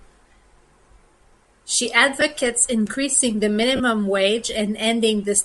She advocates increasing the minimum wage and ending the